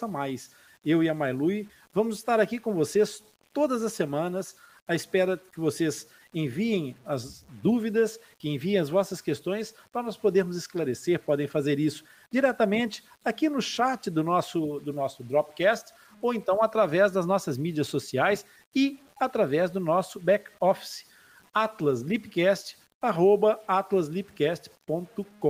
mais. Eu e a Mailui vamos estar aqui com vocês todas as semanas, à espera que vocês enviem as dúvidas, que enviem as vossas questões para nós podermos esclarecer. Podem fazer isso diretamente aqui no chat do nosso, do nosso Dropcast ou então através das nossas mídias sociais e através do nosso back office atlaslipcast atlaslipcast.com.